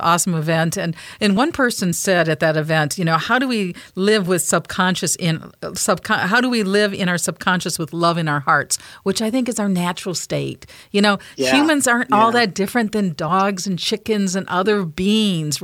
awesome event, and and one person said at that event, you know, how do we live with subconscious in subcon- How do we live in our subconscious with love in our hearts, which I think is our natural state. You know, yeah. humans aren't yeah. all that different than dogs and chickens and other beings,